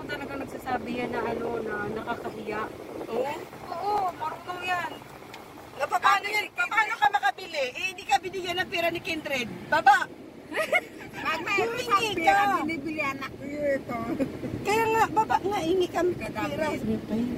talaga nagsasabi yan na ano na nakakahiya. Oo? Oo, marunong yan. Na, paano yan? Paano ka makabili? Eh, hindi ka binigyan ng pera ni Kindred. Baba! Pag mayroon sa pira, binibili anak ko ito. Kaya nga, baba nga, ingi kami pira. Sabi pa yung